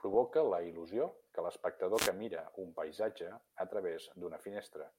Provoca la il·lusió que l'espectador que mira un paisatge a través d'una finestra.